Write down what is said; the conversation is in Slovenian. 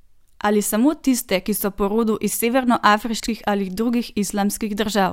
Ali samo tiste, ki so po rodu iz severnoafriških ali drugih islamskih držav?